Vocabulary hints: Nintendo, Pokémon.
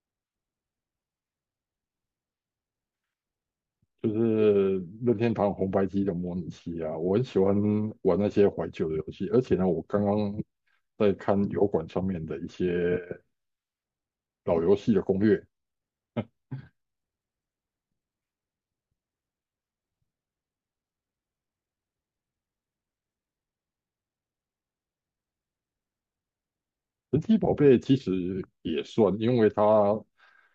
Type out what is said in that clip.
就是任天堂红白机的模拟器啊。我很喜欢玩那些怀旧的游戏，而且呢，我刚刚在看油管上面的一些老游戏的攻略。神奇宝贝其实也算，因为它